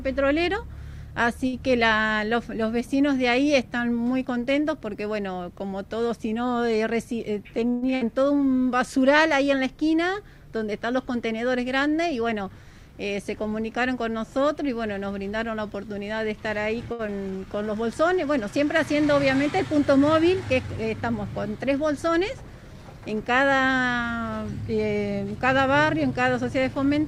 Petrolero, Así que los, vecinos de ahí están muy contentos porque, bueno, como todos, si no, eh, eh, tenían todo un basural ahí en la esquina donde están los contenedores grandes y, bueno, eh, se comunicaron con nosotros y, bueno, nos brindaron la oportunidad de estar ahí con, los bolsones. Bueno, siempre haciendo, obviamente, el punto móvil, que estamos con tres bolsones en cada barrio, en cada sociedad de fomento